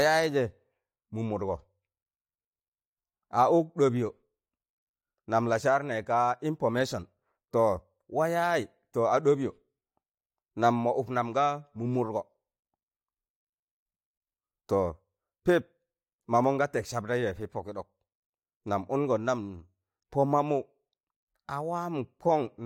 wayaayịjẹ mụ mụdgọ a ụk ɗobyoọ nam lasaar nẹẹg kaa information to wayay to a ɗọbyọ nam mọ up namm gaa mụ mụdgọ to pịp mamụn ga tẹk sabtẹịjẹ pọkị ɗọk nam ụngọn nam po mamụ a waam kong